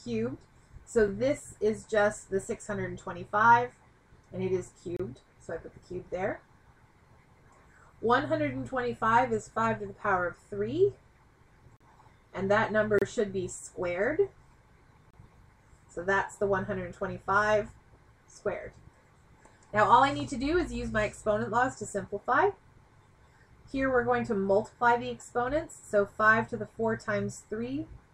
cubed. So this is just the 625, and it is cubed, so I put the cube there. 125 is 5 to the power of 3, and that number should be squared. So that's the 125 squared. Now all I need to do is use my exponent laws to simplify. Here we're going to multiply the exponents, so 5 to the 4 times 3